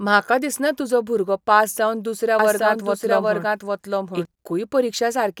म्हाका दिसना तुजो भुरगो पास जावन दुसऱ्या वर्गांत वतलो म्हूण. एक्कूय परिक्षा सारकी